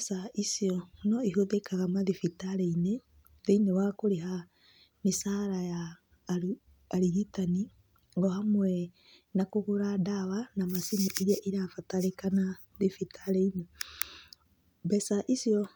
icio no ihũthĩkaga mathibitarĩ-inĩ thĩiniĩ wa kũrĩha mĩcara ya arigitani o hamwe na kũgũra ndawa na macini iria irabatarĩkana thibitarĩ-inĩ. Mbeca icio